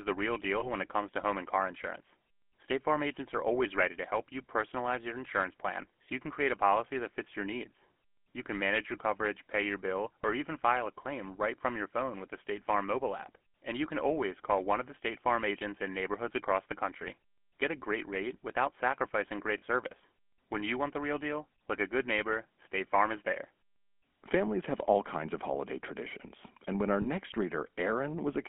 the real deal when it comes to home and car insurance. State Farm agents are always ready to help you personalize your insurance plan so you can create a policy that fits your needs. You can manage your coverage, pay your bill, or even file a claim right from your phone with the State Farm mobile app. And you can always call one of the State Farm agents in neighborhoods across the country. Get a great rate without sacrificing great service. When you want the real deal, like a good neighbor, State Farm is there. Families have all kinds of holiday traditions, and when our next reader, Erin, was a